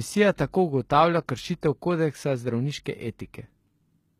Komisija tako ugotavlja kršitev kodeksa zdravniške etike.